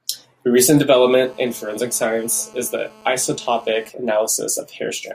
A recent development in forensic science is the isotopic analysis of hair